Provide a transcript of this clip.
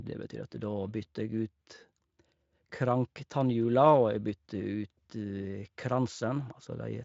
Det betyr at da bytta jeg ut krank-tannhjula, og jeg bytta ut kransen, altså de